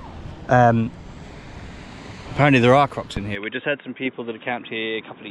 Um, apparently there are crocs in here. We just had some people that had camped here a couple of